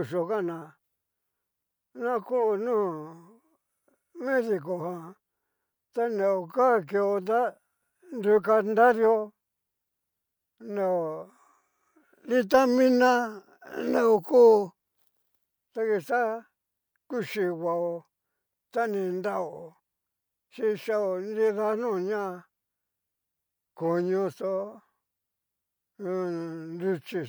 kuchio kana na ko no medico jan ta neo ká kio ta nru karadio, neo vitamina neo kó ta kixá kuchí vao, ta ni nra chí kixao nrida no ña, koño xó nruxi